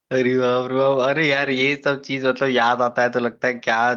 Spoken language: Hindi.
बाप रे बाप अरे यार ये सब चीज मतलब याद आता है तो लगता है क्या